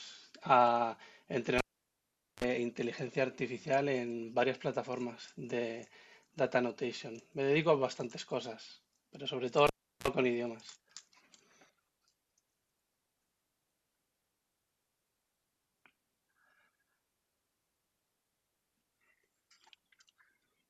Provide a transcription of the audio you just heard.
pues a entrenar de inteligencia artificial en varias plataformas de data annotation. Me dedico a bastantes cosas, pero sobre todo con idiomas.